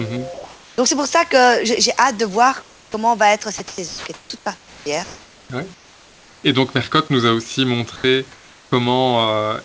Donc c'est pour ça que j'ai hâte de voir comment va être cette saison qui est toute particulière. Et donc Mercotte nous a aussi montré comment euh,